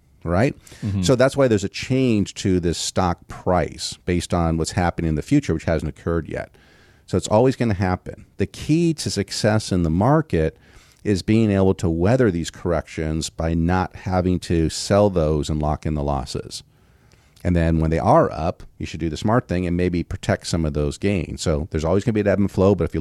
right? Mm-hmm. So that's why there's a change to this stock price based on what's happening in the future, which hasn't occurred yet. So it's always going to happen. The key to success in the market is being able to weather these corrections by not having to sell those and lock in the losses. And then when they are up, you should do the smart thing and maybe protect some of those gains. So there's always going to be an ebb and flow, but if you